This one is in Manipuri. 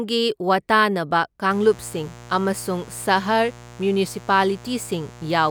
ꯋꯥꯇꯥꯅꯕ ꯀꯥꯡꯂꯨꯞꯁꯤꯡ ꯑꯃꯁꯨꯡ ꯁꯍꯔ ꯃ꯭ꯌꯨꯅꯤꯁꯤꯄꯥꯂꯤꯇꯤꯁꯤꯡ ꯌꯥꯎꯏ꯫